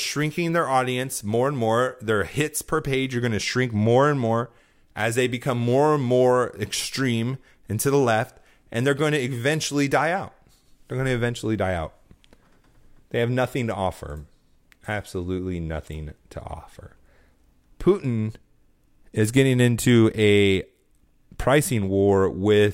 shrinking their audience more and more. Their hits per page are going to shrink more and more as they become more and more extreme and to the left, and they're going to eventually die out. They're going to eventually die out. They have nothing to offer. Absolutely nothing to offer. Putin is getting into a pricing war with